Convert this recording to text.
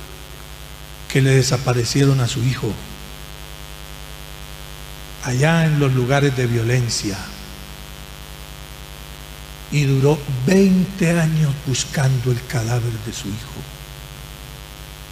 que le desaparecieron a su hijo allá en los lugares de violencia. Y duró 20 años buscando el cadáver de su hijo.